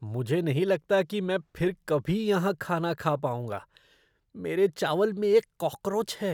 मुझे नहीं लगता कि मैं फिर कभी यहाँ खाना खा पाउंगा, मेरे चावल में एक कॉकरोच है।